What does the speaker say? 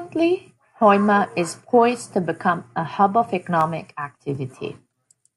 Hoima is poised to become a hub of economic activity.